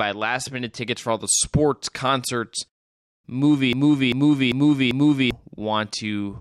buy last minute tickets for all the sports, concerts, movies, want to